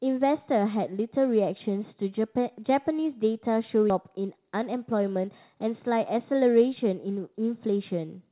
investor had little reactions to Japan Japanese data showing in unemployment and slight acceleration in inflation